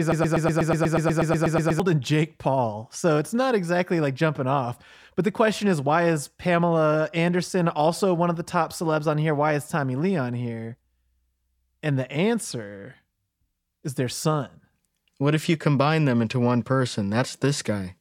and Jake Paul. So it's not exactly like jumping off. But the question is, why is Pamela Anderson also one of the top celebs on here? Why is Tommy Lee on here? And the answer is their son. What if you combine them into one person? That's this guy,